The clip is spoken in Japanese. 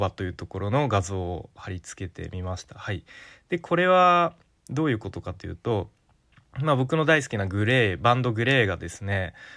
場というところの画像を貼り付けてみました。はい、でこれはどういうことかというとまあ、僕の大好きなグレーバンドグレーがですね